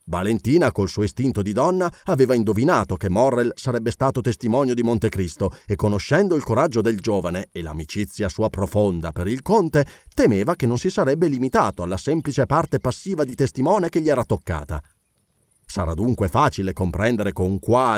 Valentina, col suo istinto di donna, aveva indovinato che Morrel sarebbe stato testimonio di Montecristo e, conoscendo il coraggio del giovane e l'amicizia sua profonda per il conte, temeva che non si sarebbe limitato alla semplice parte passiva di testimone che gli era toccata. Sarà dunque facile comprendere con quale